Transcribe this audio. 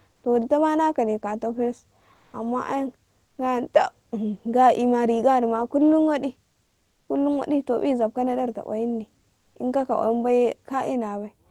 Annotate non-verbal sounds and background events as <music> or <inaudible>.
to ditama na kala ka ta fes amma ayan tab <hesitation> gabima riganima kullun waɗi, zabka na darta kwayinne inka ka kwayin baiye ka ina bai,